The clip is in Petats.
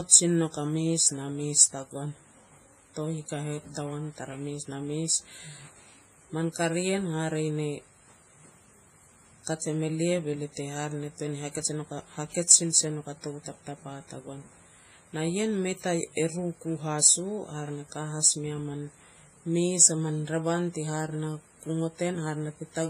sin nouk a mes na mes tagoan. Tou hikahet tagoan tara mes na mes man ka ri ien, hare ne kaj em elia be lia te hare ne tuan ni hakets e nouk hakets sin se nouk a tou taptapa tagoan. Na ien mei ta e ru ku has u, hare ne ka has mei a man mes a man revan ti hare na tuku ngok en hare na ti taguh